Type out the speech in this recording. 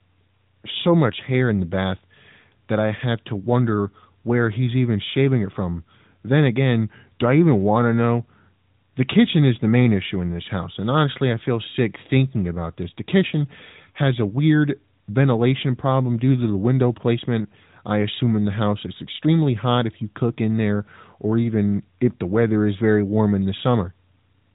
so much hair in the bath that I have to wonder where he's even shaving it from. Then again, do I even want to know? The kitchen is the main issue in this house, and honestly, I feel sick thinking about this. The kitchen has a weird ventilation problem due to the window placement. I assume in the house it's extremely hot if you cook in there, or even if the weather is very warm in the summer.